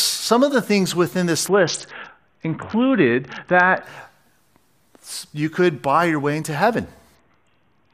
some of the things within this list included that you could buy your way into heaven.